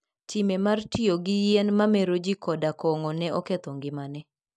Time mar tiyo gi yien mameroji koda kong`o ne oketho ngimane.